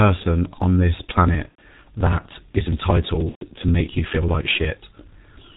person on this planet that is entitled to make you feel like shit.